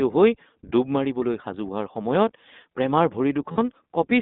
থিয় হৈ ডুব মাৰিবলৈ সাজু হোৱাৰ সময়ত প্ৰেমাৰ ভৰি দুখন